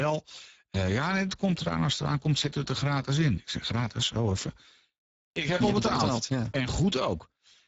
model. ja, nee, het komt eraan. Als het eraan komt, zit het er gratis in. Ik zeg, gratis? Oh, even. Ik heb al betaald. ja. En goed ook.